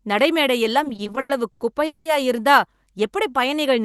நடைமேடை எல்லாம் இவ்வளவு குப்பையா இருந்தா எப்படி பயணிகள்